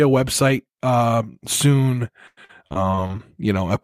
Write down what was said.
a website um, soon, um, you know, a